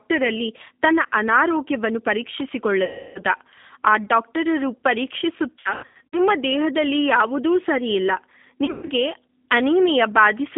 ಡಾಕ್ಟರಲ್ಲಿ ತನ್ನ ಅನಾರೋಗ್ಯವನ್ನು ಪರೀಕ್ಷಿಸಿಕೊಳ್ಳಲು ಹೋದ ಆ ಡಾಕ್ಟರರು ಪರೀಕ್ಷಿಸುತ್ತಾ ನಿಮ್ಮ ದೇಹದಲ್ಲಿ ಯಾವುದೂ ಸರಿಯಿಲ್ಲ ನಿಮಗೆ ಅನೀಮಿಯ ಬಾಧಿಸುತ್ತಿದೆ